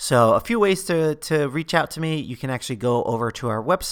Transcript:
So, a few ways to, to reach out to me. You can actually go over to our website